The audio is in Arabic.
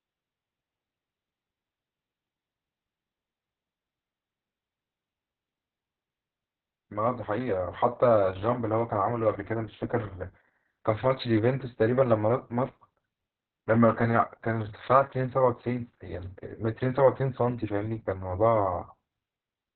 ما هو دي حقيقة وحتى الجامب اللي هو كان عامله قبل كده مش فاكر كان في ماتش اليوفنتوس تقريبا لما نط لما كان كان ارتفاع 297 يعني 297 سنتي فاهمني كان الموضوع